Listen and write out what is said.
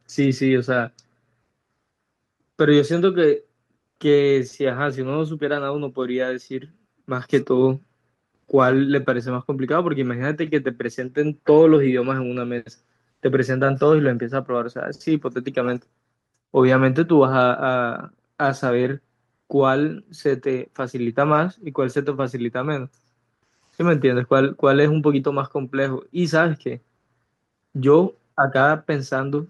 Sí, sí, o sea. Pero yo siento que, que si, ajá, si uno no supiera nada, uno podría decir más que todo cuál le parece más complicado, porque imagínate que te presenten todos los idiomas en una mesa, te presentan todos y los empiezas a probar, o sea, sí, hipotéticamente. Obviamente tú vas a, a- a saber cuál se te facilita más y cuál se te facilita menos. ¿Sí me entiendes? ¿Cuál, cuál es un poquito más complejo? Y sabes que yo acá pensando,